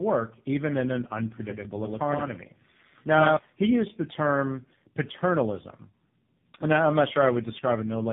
Work Even in an Unpredictable Economy. Now, he used the term paternalism. And I'm not sure I would describe a no